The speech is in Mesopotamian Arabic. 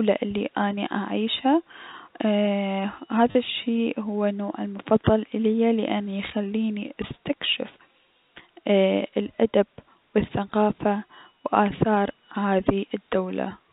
الي اني اعيشها ايي- هذا الشي هو النوع المفضل اليا لأن يخليني استكشف الأدب و الثقافة و اثار هذي الدولة.